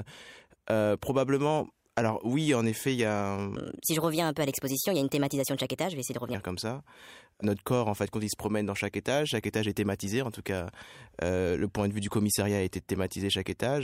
euh, probablement alors oui, en effet, il y a, euh, si je reviens un peu à l'exposition, il y a une thématisation de chaque étage, je vais essayer de revenir comme ça notre corps, en fait, quand il se promène dans chaque étage. Chaque étage est thématisé, en tout cas, euh, le point de vue du commissariat a été thématisé chaque étage.